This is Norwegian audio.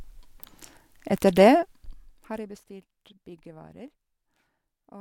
Etter det har jeg bestilt byggevarer og